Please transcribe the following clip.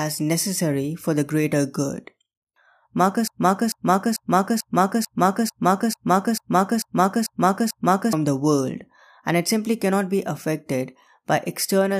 as necessary for the greater good. Marcus from the world and it simply cannot be affected by external